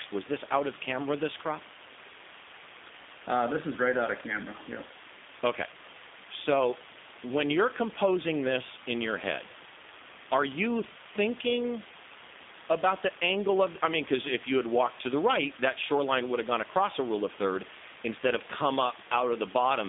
was this out of camera this crop? Uh, this is right out of camera, yep. Okay. So when you're composing this in your head, are you thinking about the angle of I mean cuz if you had walked to the right, that shoreline would have gone across a rule of third instead of come up out of the bottom